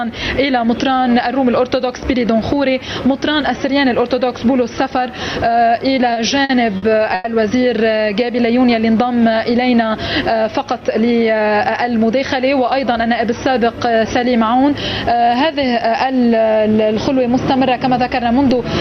إلى مطران الروم الأرثوذكس بيلي دونخوري مطران السريان الأرثوذكس بولو السفر إلى جانب الوزير جابي ليونيا اللي انضم الينا آه، فقط للمداخله وايضا النائب السابق آه، سليم عون آه، هذه الخلوه مستمره كما ذكرنا منذ